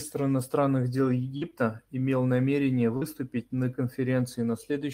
иностранных дел Египта имел намерение выступить на Конференции на следующей